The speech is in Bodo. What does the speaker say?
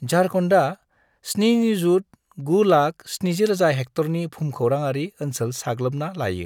झारखान्डआ 7,970,000 हेक्टरनि भुमखौराङारि ओनसोल साग्लोबना लायो।